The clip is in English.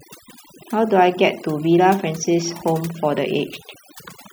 How Do I get to Villa Francis Home For The Aged